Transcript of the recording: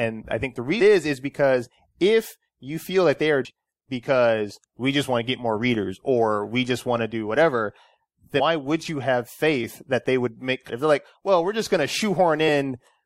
and i think the reason is is because if you feel that they are because we just want to get more readers or we just want to do whatever then why would you have faith that they would make if they're like well we're just going to shoehorn in